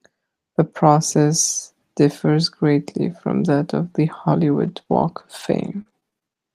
The process differs greatly from that of the Hollywood Walk of Fame.